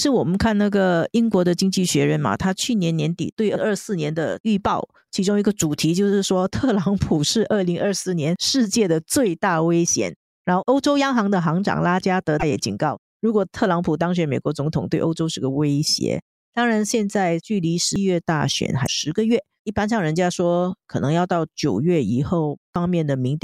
实我们看那个英国的经济学人》嘛，他去年年底对二二四年的预报，其中一个主题就是说特朗普是二零二四年世界的最大危险。然后欧洲央行的行长拉加德也警告。如果特朗普当选美国总统，对欧洲是个威胁。当然，现在距离十月大选还十个月，一般上人家说可能要到九月以后，方面的民